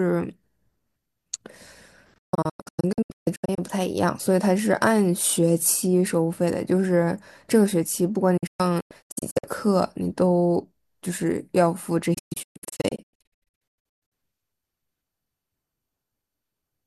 是，嗯、可能跟别的专业不太一样，所以它是按学期收费的，就是这个学期不管你上几节课，你都就是要付这些学费。